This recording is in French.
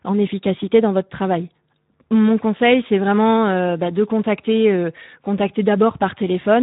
en efficacité dans votre travail mon conseil, c'est vraiment euh, bah, de contacter, euh, contacter d'abord par téléphone